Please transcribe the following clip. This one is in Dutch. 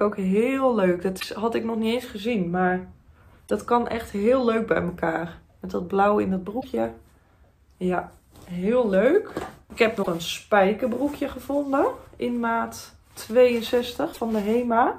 ook heel leuk. Dat had ik nog niet eens gezien. Maar dat kan echt heel leuk bij elkaar. Met dat blauw in dat broekje. Ja, heel leuk. Ik heb nog een spijkerbroekje gevonden in maat 62 van de HEMA.